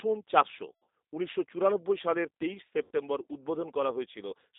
আসন চারশো উনিশশো চুরানব্বই সালের তেইশ সেপ্টেম্বর উদ্বোধন করা হয়েছিল